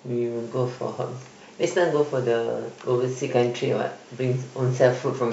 we will go for next time go for the oversea country what bring ownself food from